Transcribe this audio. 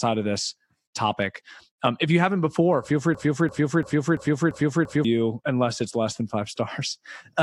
outside of this topic. Um, if you haven't before, feel free review, unless it's less than five stars.